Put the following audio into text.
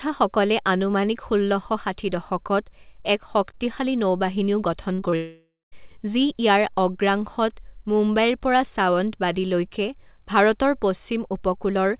মাৰাঠাসকলে আনুমানিক ষোল্ল শ ষাঠি দশকত এক শক্তিশালী নৌবাহিনীও গঠন যি ইয়াৰ অগ্ৰাংশত মুম্বাইৰ পৰা সাৱন্তবাদীলৈকে ভাৰতৰ পশ্চিম উপকূলৰ